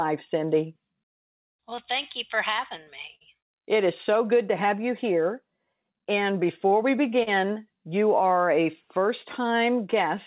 life, Cindy. Well, thank you for having me. It is so good to have you here. And before we begin, you are a first time guest